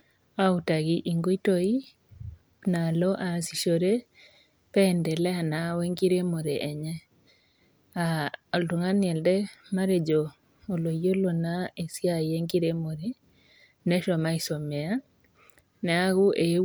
autaki inkoitoi naalo aasishore pendelea naa wenkiremore enye uh oltung'ani elde matejo oloyiolo naa esiai enkiremore neshomo aisomeya neaku